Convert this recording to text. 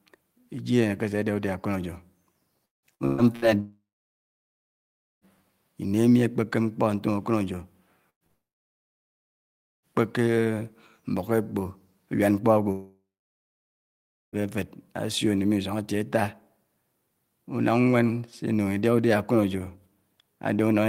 èjièd ánèkè ásè ádiá udiâ ákònòyò. Unám mfén ádiáhà inèh àmi akpèkè mkpò ntòm ákònòyò, ákpèké mbòkòk ékpò, àbiád mkpò áfèfède ásiò asim ké isòng átiè taa. Unám nwèn si nung diá udiá àkònòyò àdè unàm